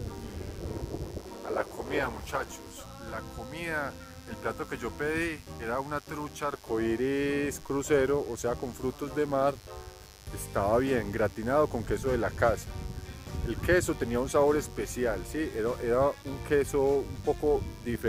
A la comida muchachos, la comida, el plato que yo pedí era una trucha arcoíris crucero, o sea con frutos de mar, estaba bien, gratinado con queso de la casa. El queso tenía un sabor especial, ¿sí? era, un queso un poco